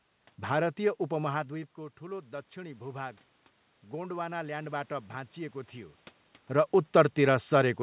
भारतीय उपमहाद्वीपको ठुलो दक्षिणी भूभाग, गोन्डवानाल्यान्डबाट भाँचिएको थियो र उत्तरतिर सरेको